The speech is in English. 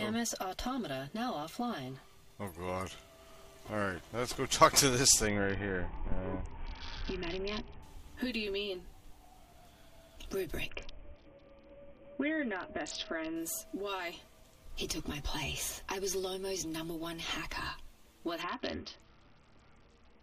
Camus oh. Automata now offline. Oh god. Alright, let's go talk to this thing right here. Uh, you met him yet? Who do you mean? Rubric. We're not best friends. Why? He took my place. I was Lomo's number one hacker. What happened?